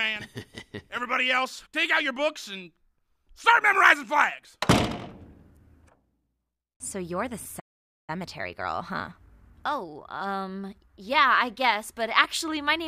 man. Everybody else, take out your books and start memorizing flags. So you're the cemetery girl, huh? Oh, um, yeah, I guess, but actually, my name